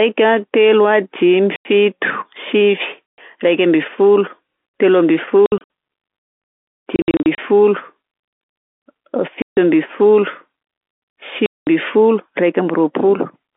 Raika, telo, dimy, fito, sivy, raika ambin'ny folo, telo ambin'ny folo, dimy ambin'ny folo, fito ambin'ny folo, sivy ambin'ny folo, raika amby roapolo.